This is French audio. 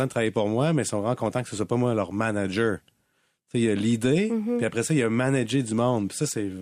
de travailler pour moi, mais ils sont vraiment contents que ce soit pas moi leur manager. Tu sais, Il y a l'idée, mhm. puis après ça, il y a manager du monde. Puis ça, c'est